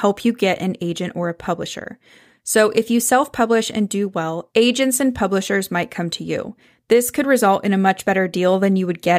help you get an agent or a publisher. So if you self publish and do well, agents and publishers might come to you. This could result in a much better deal than you would get